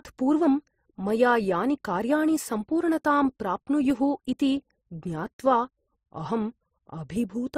पूर्वं मया यानि कार्याणि सम्पूर्णतां प्राप्नुयुः इति ज्ञात्वा अहं अभिभूतः